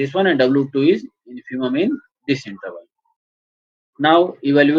this one and W2 is infimum in this interval. Now evaluate